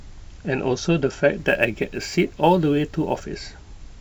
and also the fact that I get A seat all the way to office